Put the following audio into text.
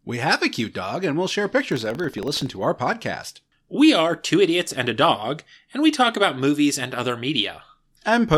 We have a cute dog, and we'll share pictures of her if you listen to our podcast. We are Two Idiots and a Dog, and we talk about movies and other media. And